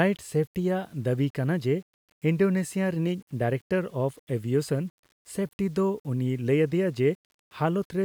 ᱯᱞᱟᱤᱴ safety ᱭᱟᱜ ᱫᱟᱹᱵᱤ ᱠᱟᱱᱟ ᱡᱮ ᱤᱱᱰᱚᱥᱤᱭᱟ ᱨᱤᱱᱤᱡ ᱰᱟᱭᱨᱮᱠᱰᱚᱨ ᱟᱯᱷ ᱮᱵᱤᱮᱥᱚᱱ ᱥᱮᱯᱷᱴᱤ ᱫᱚ ᱩᱱᱤᱭ ᱞᱟᱹᱭ ᱟᱫᱮᱭᱟ ᱡᱮ ᱦᱟᱞᱚᱛ ᱨᱮ